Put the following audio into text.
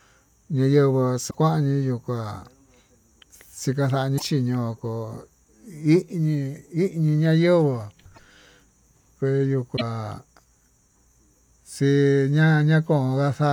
ñayenguó xakuani yuu ka'a xikaxañi chiñokó iñi, iñi nayenguó iyokuan xii ña'a ñakonnguá